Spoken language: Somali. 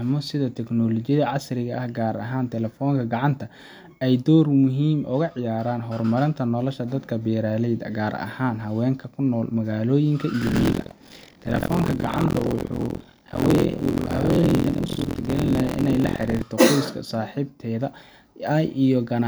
fahmo sida teknoolajiyada casriga ah, gaar ahaan telefoonada gacanta, ay door weyn uga ciyaarayaan horumarinta nolosha dadka beeralayda ah, gaar ahaan haweenka ku nool magaalooyinka iyo miyiga. Telefoonka gacanta wuxuu haweeneydan u suurtagelinayaa inay la xiriirto qoyska, saaxiibada, iyo